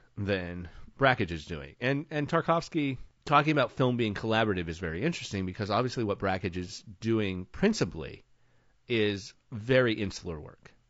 than Brakhage is doing, and and Tarkovsky talking about film being collaborative is very interesting because obviously what Brakhage is doing principally is very insular work,